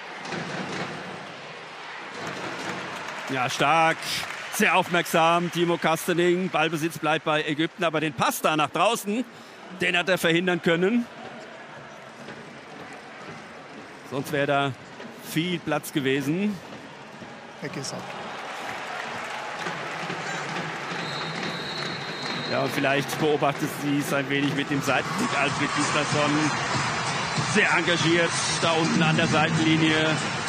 Ja, stark sehr aufmerksam, Timo Kastening. Ballbesitz bleibt bei Ägypten, aber den Pass da nach draußen, den hat er verhindern können. Sonst wäre da viel Platz gewesen. Ja, und vielleicht beobachtet sie es ein wenig mit dem Seitenblick. Alfred Gislason sehr engagiert da unten an der Seitenlinie.